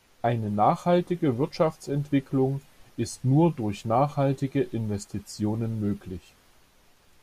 Eine nachhaltige Wirtschaftsentwicklung ist nur durch nachhaltige Investitionen möglich.